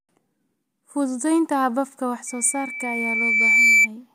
Fududeynta hababka wax soo saarka ayaa loo baahan yahay.